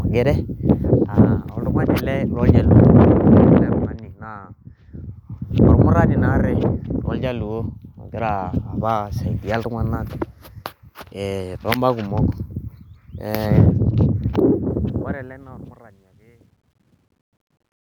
Mugere oltung'ani ele loorjaluo ore ele tung'ani naa ormurani naarii tooljaluo ogira apa aisaidia iltung'anak toomba kumok ore ele naa ormurani ake tena kop